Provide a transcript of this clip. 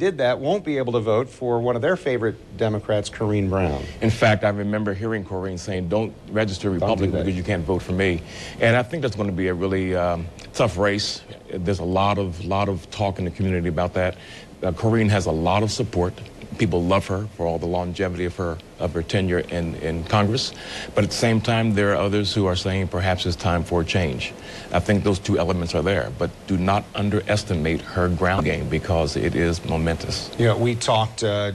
did that, won't be able to vote for one of their favorite Democrats, Corrine Brown. In fact, I remember hearing Corrine saying, don't register Republican don't do because you can't vote for me. And I think that's going to be a really um, tough race. There's a lot of, lot of talk in the community about that. Uh, Corrine has a lot of support. People love her for all the longevity of her of her tenure in, in Congress. But at the same time, there are others who are saying perhaps it's time for a change. I think those two elements are there, but do not underestimate her ground game because it is momentous. Yeah, we talked, uh,